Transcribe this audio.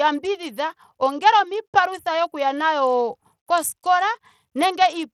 yambidhidha ongele omiipalutha yokuya nayo koskola. nenge